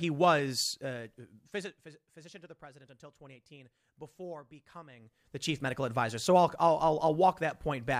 he was uh, phys- phys- physician to the president until 2018 before becoming the chief medical advisor. So I'll, I'll, I'll walk that point